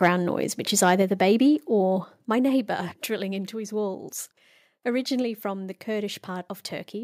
noise, which is either the baby or my neighbour drilling into his walls. Originally from the Kurdish part of Turkey,